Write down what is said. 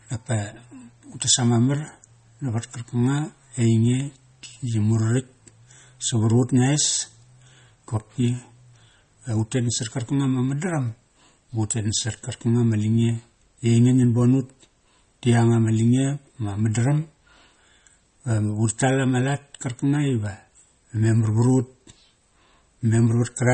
Dapa utes ama mar, navat karkanga i ainge gi muraritk savar ut ngia es qopki. Eutet nasat karkanga ma madaram, ba utet nasat karkanga ma lange. I ainge ngin bon ut ti yanga ma lange, ba ma madaram. Ba uri tal ama lat karkanga i va memar varut ba memar vat karare